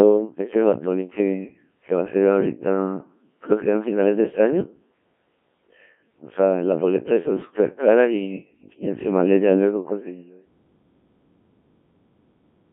ese Bad Bunny que, que va a ser ahorita, creo que es a finales de este año. O sea, las boletas están súper caras y, y encima le ya luego conseguir lo del hospedaje, lo del viaje, la